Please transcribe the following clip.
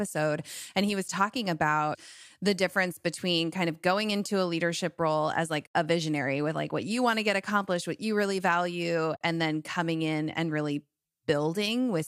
episode, and he was talking about the difference between kind of going into a leadership role as like a visionary with like what you want to get accomplished, what you really value, and then coming in and really building with